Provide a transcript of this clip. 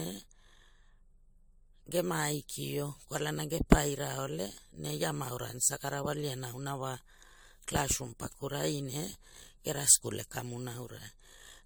ne gema aiki o kwalana ge paira ole ne ia ma aurana ansa ga raioaliana auna wa klasrum pakurai ne gera skul e kamuna aurai